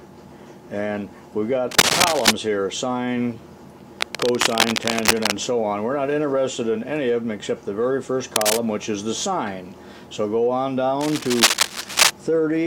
and we've got columns here sine cosine, tangent, and so on. We're not interested in any of them except the very first column, which is the sine. So go on down to 30,